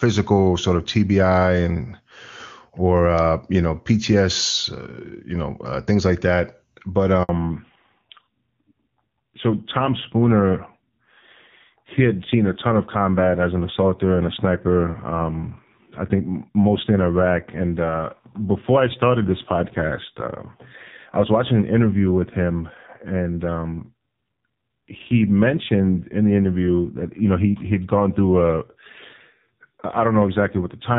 physical sort of TBI and or uh, you know PTS, uh, you know uh, things like that. But um, so Tom Spooner, he had seen a ton of combat as an assaulter and a sniper. Um, I think mostly in Iraq. And uh, before I started this podcast, um, I was watching an interview with him, and um, he mentioned in the interview that you know he he'd gone through a I don't know exactly what the time